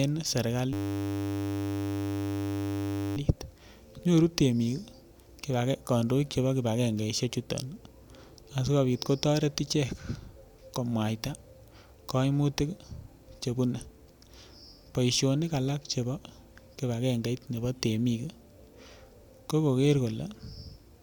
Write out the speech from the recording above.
en serikalit, nyoru temik ii kandoik chebo kibakengeishechuton asikobit kotoret ichek komwaita kaimutik che bune, boisionik alak chebo kibakengeit nebo temik ii, ko koker kole